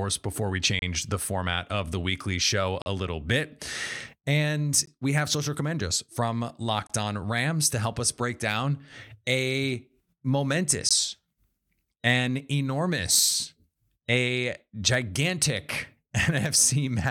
course, before we changed the format of the weekly show a little bit. And we have Sosa Kremenjas from Locked On Rams to help us break down a momentous, an enormous, a gigantic NFC